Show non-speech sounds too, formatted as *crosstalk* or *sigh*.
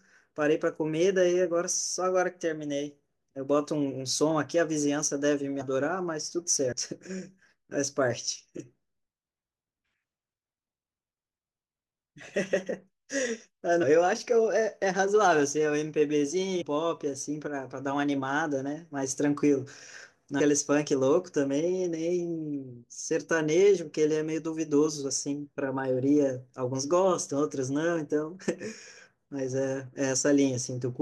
Parei para comer, daí agora só agora que terminei. Eu boto um, um som aqui, a vizinhança deve me adorar, mas tudo certo. *laughs* Faz parte. Ah, não, eu acho que eu- é, é razoável, assim, é um MPBzinho, pop, assim, para dar uma animada, né? Mais tranquilo. Não aqueles funk louco também, nem sertanejo, porque ele é meio duvidoso, assim, para a maioria. Alguns gostam, outros não, então. *laughs* Mas é, é essa linha, assim. Tu